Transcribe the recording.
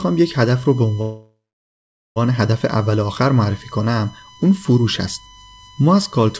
بخوام یک هدف رو به عنوان هدف اول آخر معرفی کنم اون فروش است ما از کال تو